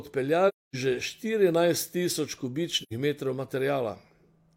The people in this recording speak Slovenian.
odpeljali že štirinajst tisoč kubičnih metrov materiala.